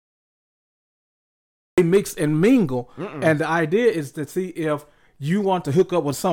they mix and mingle. Mm-mm. And the idea is to see if you want to hook up with